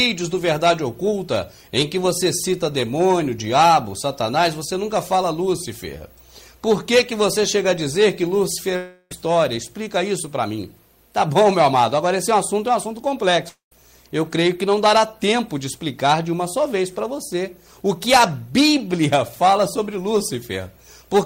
vídeos do Verdade Oculta, em que você cita demônio, diabo, satanás, você nunca fala Lúcifer? Por que, que você chega a dizer que Lúcifer é história? Explica isso para mim. Tá bom, meu amado, agora esse assunto é um assunto complexo. Eu creio que não dará tempo de explicar de uma só vez para você o que a Bíblia fala sobre Lúcifer. Porque